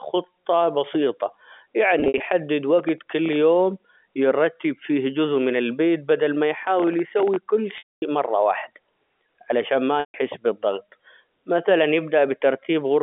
بخطة بسيطة يعني يحدد وقت كل يوم يرتب فيه جزء من البيت بدل ما يحاول يسوي كل شيء مرة واحدة ،علشان ما يحس بالضغط ، مثلا يبدأ بترتيب